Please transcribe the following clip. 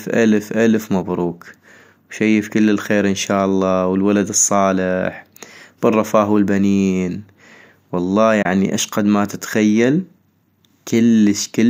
الف الف مبروك ، وشيف كل الخير ان شاء الله والولد الصالح ، بالرفاه والبنين - والله يعني اشقد ما تتخيل ، كلش